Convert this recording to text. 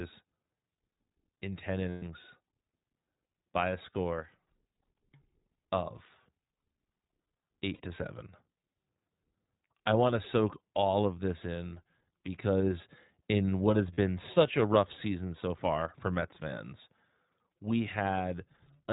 in 10 innings by a score of 8 to 7. I want to soak all of this in because in what has been such a rough season so far for Mets fans, we had –